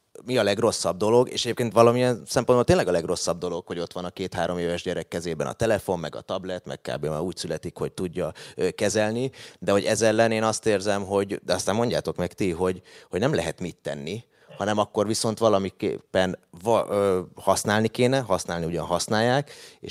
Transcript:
mi a legrosszabb dolog, és egyébként valamilyen szempontból tényleg a legrosszabb dolog, hogy ott van a két-három éves gyerek kezében a telefon, meg a tablet, meg kb. már úgy születik, hogy tudja kezelni, de hogy ezzel ellen én azt érzem, hogy, de aztán mondjátok meg ti, hogy, hogy nem lehet mit tenni, hanem akkor viszont valamiképpen va, ö, használni kéne, használni ugyan használják, és